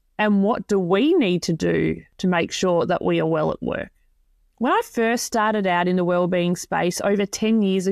And what do we need to do to make sure that we are well at work? When I first started out in the wellbeing space over 10 years